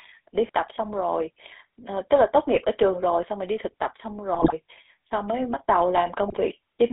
đi thực tập xong rồi ờ, tức là tốt nghiệp ở trường rồi xong rồi đi thực tập xong rồi xong mới bắt đầu làm công việc chính